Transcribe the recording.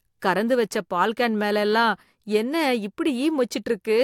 கறந்து வெச்ச பால் கேன் மேல எல்லாம் என்ன இப்படி ஈ மொச்சுட்டு இருக்கு?